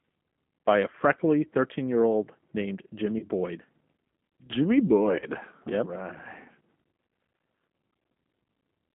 by a freckly 13-year-old named Jimmy Boyd. Jimmy Boyd. Yep. All right.